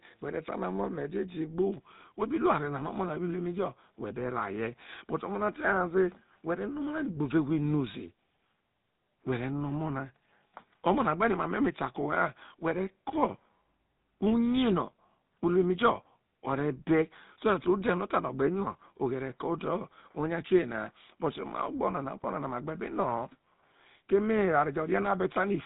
were ta no mome dede gbo we be lu oware ware rue no we be raye but omana te nya zi were no̱ nọ gbore we no ze were no omo na omo ogberio omamo ame ta as we re ko uye no̱ o̱ re be so that ode̱ no tha na o̱ gbe̱ nyo oghera ko deo onye na. Ono